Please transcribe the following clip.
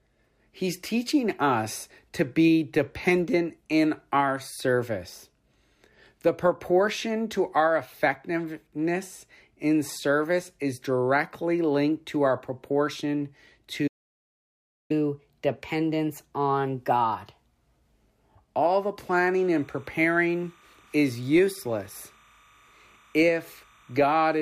He's teaching us to be dependent in our service. The proportion to our effectiveness in service is directly linked to our proportion to dependence on God. All the planning and preparing is useless if God is not in